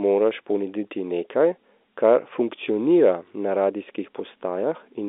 moraš ponuditi nekaj, kar funkcionira na radijskih postajah, in